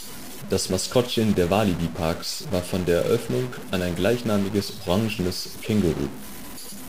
Das Maskottchen der Walibi-Parks war von der Eröffnung an ein gleichnamiges oranges Känguru.